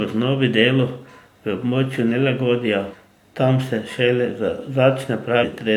v osnovi delo v območju nelagodja, tam se šele začne pravi